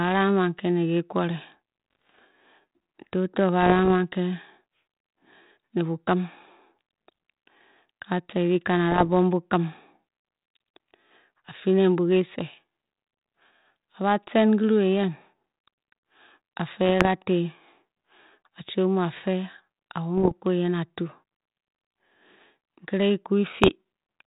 rahk kan ke re kole nkele ofor mbe ba lam kan ke le bokem uka ka ter le lakan ba ra bouk bokem a fe lem bi ke seh oba ten ten kelu yen o feir le ka tee odu omu o feir o ku o yen oto nkuo ke pu pi